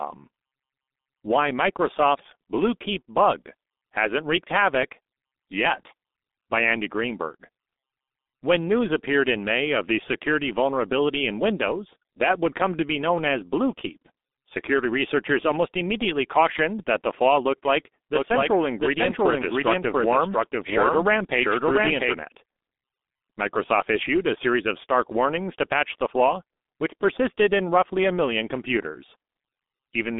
Why Microsoft's Bluekeep bug hasn't wreaked havoc yet by Andy Greenberg. When news appeared in May of the security vulnerability in Windows that would come to be known as Bluekeep, security researchers almost immediately cautioned that the flaw looked like the central ingredient for a destructive worm sure to rampage through the internet. Microsoft issued a series of stark warnings to patch the flaw, which persisted in roughly a million computers. Even